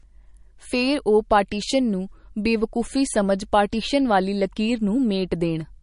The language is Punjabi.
ਫੇਰ ਉਹ ਪਾਰਟੀਸ਼ਨ ਨੂੰ ਬੇਵਕੂਫੀ ਸਮਝ ਪਾਰਟੀਸ਼ਨ ਵਾਲੀ ਲਕੀਰ ਨੂੰ ਮੇਟ ਦੇਣ.